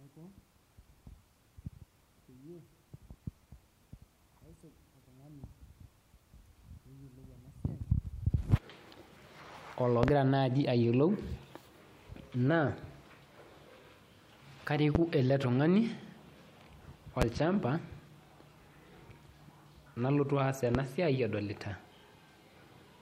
ologira nai ayiolou na kariku eletungani olchamba nalotu aas enasiai edolita